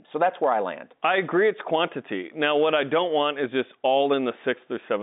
So that's where I land. I agree it's quantity. Now what I don't want is just all in the 6th or 7th